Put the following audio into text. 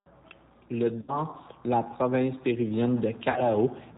Le dans la province péruvienne de Callao